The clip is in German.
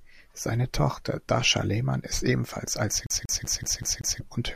Seine Tochter Dascha Lehmann ist ebenfalls als und